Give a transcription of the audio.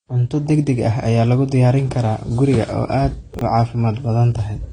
Cunto degdeg ah ayaa lagu diyaarin karaa guriga oo aad u caafimaad badan tahay.